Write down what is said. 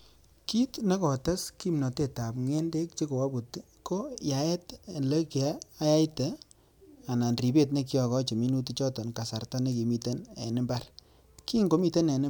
Kiit ne kotes kimnotetab ngendek che koabut ii, ko yaet ele kiyaite anan ribet ne kiokochi minutichoton kasarta ne kimiten en imbar, kii ngomite en